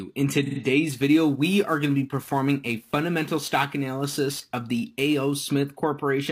In today's video, we are going to be performing a fundamental stock analysis of the AO Smith Corporation,